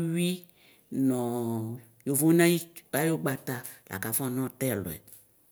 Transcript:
ʋvui nɔ yovone ayɩtsʋ ayʋgbata la afɔnɔtɛ ɛlʋɛ